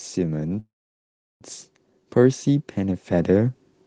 Simmons Percy Pennefather and Henn Tan